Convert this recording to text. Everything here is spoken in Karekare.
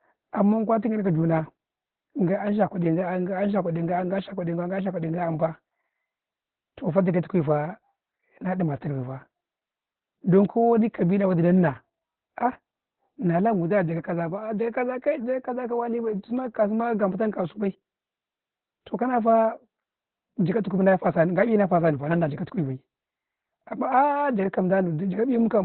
amman kwa tunge ni ka juna, ga anshakwale a yen, ga'an shakwala ayen, ga sh kwa be ayen faa, toh fa jaga tuku faa, nabi ma tiri ai baa fa, dan ko wani kabila wadi, nan nah, ah nala guzai, a jaga kaza, ah ja ga kai jaga kaza ka wali bay, dusu ma ga matun nau kasu bay, to faa, jaga katu, ga'i na fasu Nni, na n na ja gatu ku bay, amma a'ah kam, da Nni, ni kam